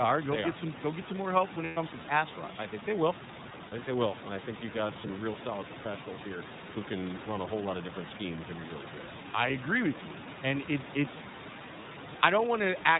are. Go They get are. some. Go get some more help when comes to pass rush. I think they will. think they will, and I think you got some real solid professionals here who can run a whole lot of different schemes and be really good at it. I agree with you, and it it's. I don't want to act